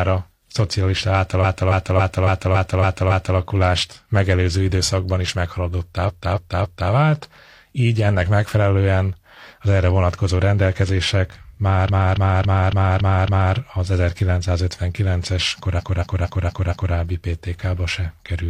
a szocialista átalakulást megelőző időszakban is meghaladottá vált, így ennek megfelelően az erre vonatkozó rendelkezések már az 1959-es korábbi PTK-ba se kerültek